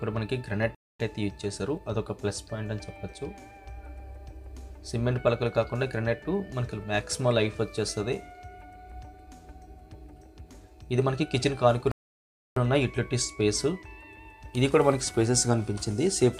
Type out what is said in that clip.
కూడా మనకి గ్రనైట్ అయితే యూజ్ చేశారు అదొక ప్లస్ పాయింట్ అని చెప్పచ్చు సిమెంట్ పలకలు కాకుండా గ్రనైట్ మనకి మ్యాక్సిమం లైఫ్ వచ్చేస్తుంది ఇది మనకి కిచెన్ కానుకొని ఉన్న యూటిలిటీ స్పేస్ ఇది కూడా మనకి స్పేసెస్ కనిపించింది సేఫ్టీ